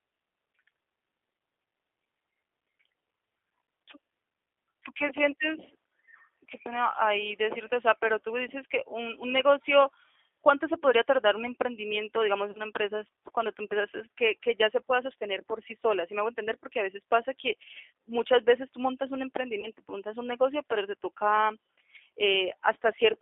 ¿Tú qué sientes? Qué pena ahí decirte, o sea, pero tú dices que un, un negocio, ¿cuánto se podría tardar un emprendimiento, digamos, una empresa, cuando tú empiezas, que, que ya se pueda sostener por sí sola? Si me hago entender, porque a veces pasa que muchas veces tú montas un emprendimiento, montas un negocio, pero te toca eh, hasta cierto